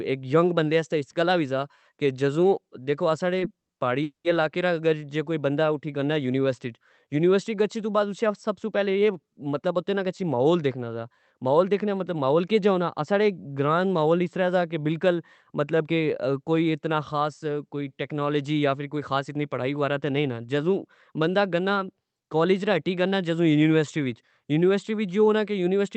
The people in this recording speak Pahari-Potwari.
اک ینگ بندے واستے اس گلہ وی سا کہ جذو دیکھو اسانے پاری علاقے وچ جدو کوئی بندا اٹی گلنا یونیورسٹی اچ یونیورسٹی گچھی تہ اسکی استو بعد اسی سب سو پہلے اے مطلب اے کہ محول دیکھنا سا محول دیکھنا مطلب محول کہ جا ہونا ساڑے گراہ نا محول اسرہ سا کہ بلکل کوئی اتنا خاص کوئی ٹیکنالوجی کوئی اتنی خاص پڑھائی وغیرا تہ نئی نا جذو بندا گنا کولج ریٹی گنا جدو یونیورسٹی وچ یونیورسٹی وچ یو ہونا